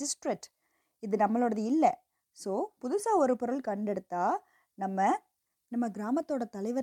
magistrate இது நம்மளோடது இல்லை ஸோ புதுசாக ஒரு பொருள் கண்டெடுத்தா நம்ம நம்ம கிராமத்தோட தலைவர்கிட்ட